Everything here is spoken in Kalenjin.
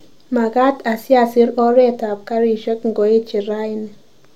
Magaat asiasir oretab karishek ngoeche rauni